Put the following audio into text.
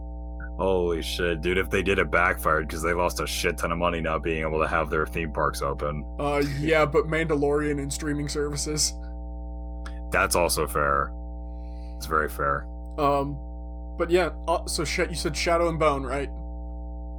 Holy shit, dude! If they did, it backfired because they lost a shit ton of money not being able to have their theme parks open. Uh, yeah, but Mandalorian and streaming services. That's also fair. It's very fair. Um, but yeah. Uh, so sh- you said Shadow and Bone, right?